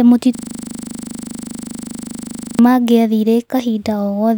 mũtitũ nĩmangiathire kahinda o gothe